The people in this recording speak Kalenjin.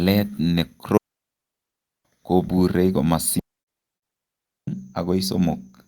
Laalet nechronik kobuure komasir akoi somok